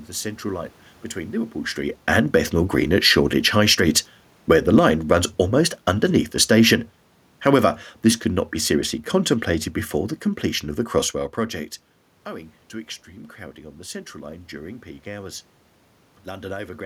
the Central Line between Liverpool Street and Bethnal Green at Shoreditch High Street where the line runs almost underneath the station. However, this could not be seriously contemplated before the completion of the Crossrail project, owing to extreme crowding on the Central Line during peak hours. London Overground